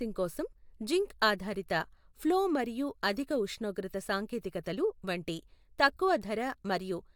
కోసం జింక్ ఆధారిత, ఫ్లో మరియు అధిక ఉష్ణోగ్రత సాంకేతికతలు వంటి తక్కువ ధర మరియు